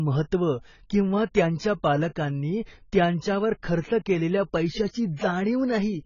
महत्त्व किंवा त्यांच्या पालकांनी त्यांच्यावर खर्च केलेल्या पैशाची जाणीव नाही,